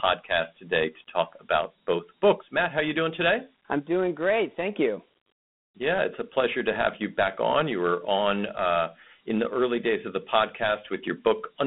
podcast today to talk about both books. Matt, how are you doing today? I'm doing great. Thank you. Yeah, it's a pleasure to have you back on. You were on uh, in the early days of the podcast with your book,